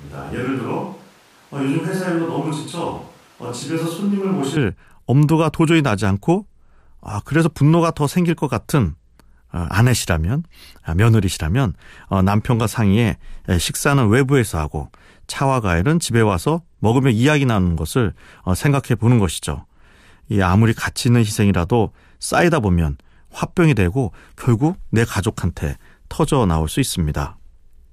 됩니다. 예를 들어 어, 요즘 회사 일로 너무 지쳐 어, 집에서 손님을 모실 엄두가 도저히 나지 않고 아, 그래서 분노가 더 생길 것 같은 어, 아내시라면 아, 며느리시라면 어, 남편과 상의해 식사는 외부에서 하고 차와 과일은 집에 와서 먹으며 이야기 나누는 것을 어, 생각해 보는 것이죠. 이 아무리 가치 있는 희생이라도 쌓이다 보면 화병이 되고 결국 내 가족한테 터져 나올 수 있습니다.